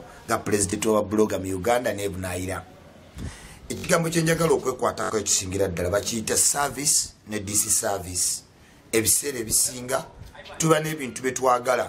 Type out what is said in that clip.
nga pulezidenti wabuloga mu uganda nebunaayira ekigambo kye njagala okwekwatako ekisingira ddala bakiyita service ne disservice ebiseera ebisinga tuba n'ebintu bye twagala